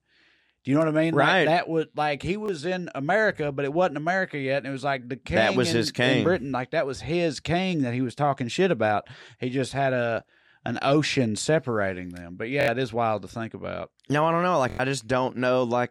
do you know what I mean? Right. that would like he was in America, but it wasn't America yet. And it was like the king. That was in, his king. In Britain, like that was his king that he was talking shit about. He just had a an ocean separating them. But yeah, it is wild to think about. No, I don't know. Like I just don't know like